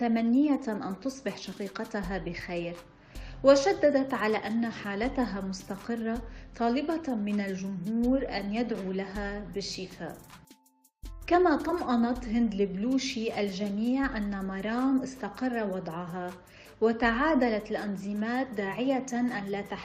متمنية أن تصبح شقيقتها بخير وشددت على أن حالتها مستقرة طالبة من الجمهور أن يدعو لها بالشفاء كما طمأنت هند البلوشي الجميع أن مرام استقر وضعها وتعادلت الأنزيمات داعية أن لا